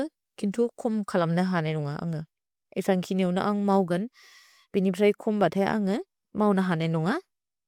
किन्तु कुम् खलम् न हने नुन्ग। अन्ग् निरिसन्ग् किनि न अन्ग् मव्गन्, बिने ब्रए कुम्ब थे अन्ग् मव्न हने नुन्ग।